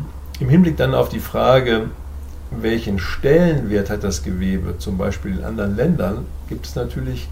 Im Hinblick dann auf die Frage, welchen Stellenwert hat das Gewebe, zum Beispiel in anderen Ländern, gibt es natürlich